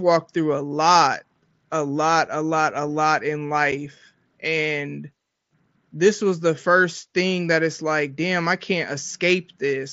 walked through a lot, a lot, a lot, a lot in life. And this was the first thing that it's like, damn, I can't escape this.